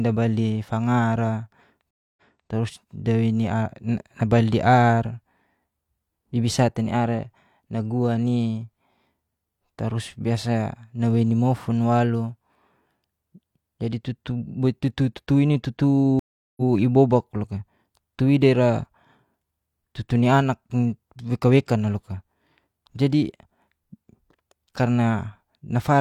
nabali fanga'ra terus bibisa tei niara naguani tarus biasa naweni mofun walu. Jadi tutu ibobak loka tuidira tutuni anak weka-wekana loka jadi nafari